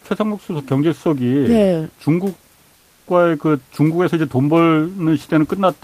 최상국 수석 경제수석이 네. 중국과의 그 중국에서 이제 돈 벌는 시대는